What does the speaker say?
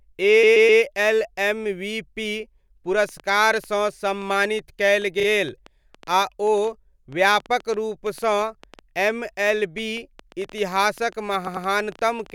AL. MVP. पुरस्कारसँ सम्मानित कयल गेल आ ओ व्यापक रूपसँ एम.एल.बी. इतिहासक महानतम